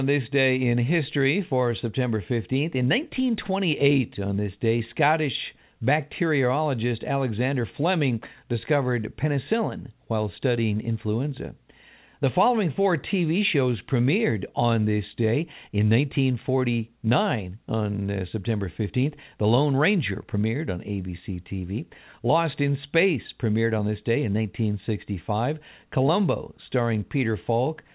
this day in history for September 15th, in 1928, on this day, Scottish bacteriologist Alexander Fleming discovered penicillin while studying influenza. The following four TV shows premiered on this day in 1949 on uh, September 15th. The Lone Ranger premiered on ABC TV. Lost in Space premiered on this day in 1965. Columbo, starring Peter Falk,